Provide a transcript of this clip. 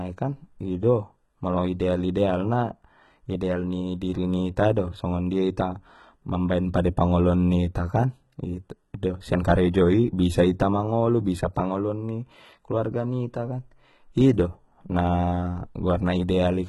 kan i do molo ideal ideal na ideal ni diri nita do songon dia ita mabaen pade pangoluan nita kan ido sian karejo i bisa ita mangolu bisa pangoluan ni keluarga nita kan ido na goarna ideal i